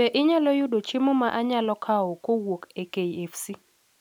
Be anyalo yudo chiemo ma anyalo kawo kowuok e kfc